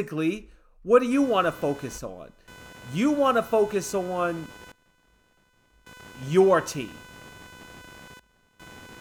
realistically, what do you want to focus on? You want to focus on your team.